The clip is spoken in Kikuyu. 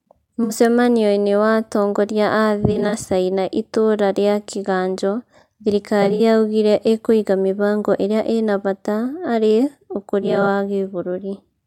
mũcemanio-inĩ wa atongoria a thĩ na caina itũra ria Kiganjo thirikari yaugire ĩkũiga mĩfango ĩrĩa ina bata harĩ ũkũria wa gũburũri